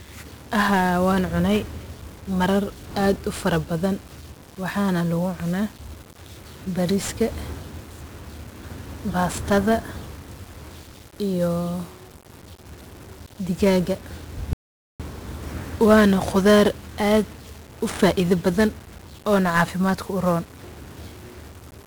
Haa wan cunay marar aad u fara badan ,Brokoliga macuntay waxay muhiim u tahay caafimaadka qofka. Waa khudrad hodan ku ah fiitamiinno